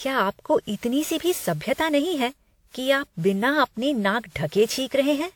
क्या आपको इतनी सी सभ्यता नहीं है कि आप बिना अपनी नाक ढके छींक रहे हैं?